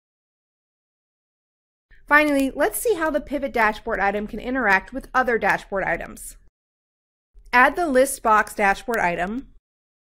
Finally, let's see how the Pivot Dashboard item can interact with other dashboard items. Add the List Box dashboard item,